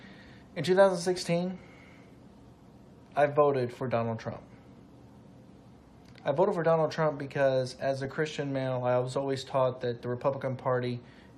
In 2016, I voted for Donald Trump. I voted for Donald Trump because, as a Christian male, I was always taught that the Republican Party